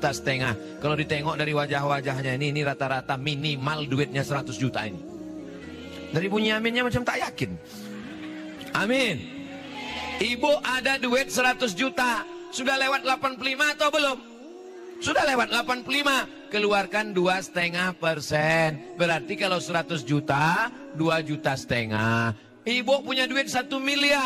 setengah kalau ditengok dari wajah-wajahnya ini ini rata-rata minimal duitnya 100 juta ini dari bunyi aminnya macam tak yakin amin ibu ada duit 100 juta sudah lewat 85 atau belum sudah lewat 85 keluarkan dua setengah persen berarti kalau 100 juta dua juta setengah. Ibu punya duit satu miliar,